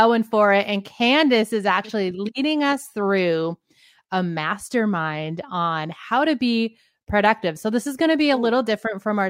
going for it. And Candace is actually leading us through a mastermind on how to be productive. So this is going to be a little different from our